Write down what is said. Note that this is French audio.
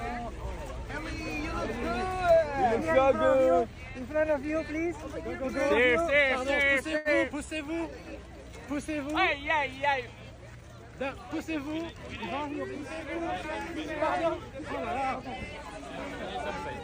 Emily, You look good. In front of you, please. Poussez-vous, poussez-vous. Poussez-vous. Aïe, Poussez-vous. Pardon.